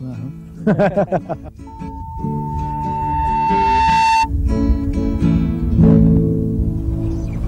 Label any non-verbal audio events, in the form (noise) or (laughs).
¿no? (laughs)